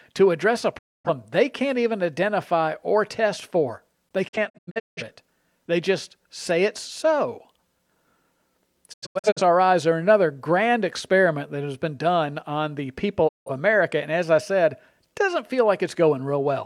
to address a problem they can't even identify or test for. They can't measure it. They just say it's so. So, SSRIs are another grand experiment that has been done on the people America. And as I said, doesn't feel like it's going real well.